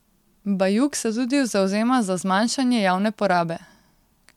Bajuk se tudi zavzema za zmanjšanje javne porabe.